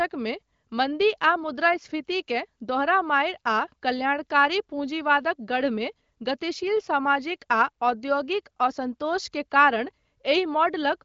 दशकमे मन्दी आ मुद्रास्फीति के दोहरा मारि आ कल्याणकारी पूँजीवादक गढ़मे गतिशील सामाजिक आ औद्योगिक असन्तोष के कारण एहि मॉडलक